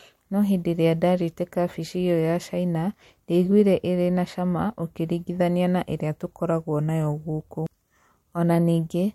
no hĩndĩ ĩrĩa ndarĩte kabici ĩyo ya caina, ndiaiguire ĩrĩ na cama ũkĩringithania na ĩrĩa tũkoragwo nayo gũkũ, ona ningĩ,